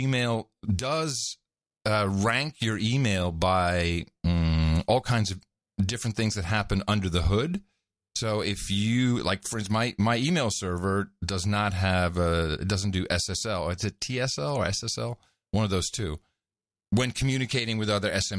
Gmail does uh, rank your email by. Mm, all kinds of different things that happen under the hood. So if you like, for instance, my my email server does not have a it doesn't do SSL. It's a TSL or SSL, one of those two. When communicating with other